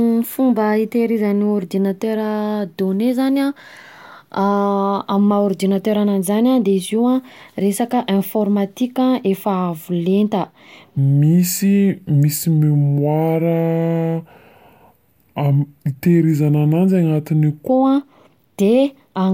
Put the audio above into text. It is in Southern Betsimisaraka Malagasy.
Fomba hiterihirizan'ny ordinateur donné zany an, amin'ny maha ordinateur ananjy zany an, de izy io an resaka informatique efa avo lenta, Misy misy mémoire am- hitehirizana ananjy anatiny akao an, de